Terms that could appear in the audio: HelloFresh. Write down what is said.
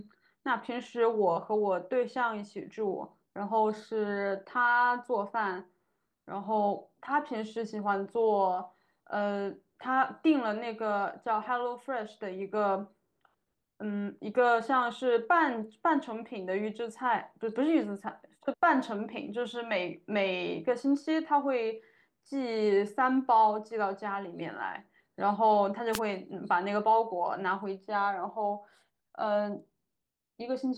那平时我和我对象一起住，然后是他做饭，然后他平时喜欢做，呃，他订了那个叫 HelloFresh 的一个，嗯，一个像是半半成品的预制菜，不不是预制菜，是半成品，就是每每个星期他会寄三包寄到家里面来。然后他就会嗯把那个包裹拿回家，然后，嗯，一个星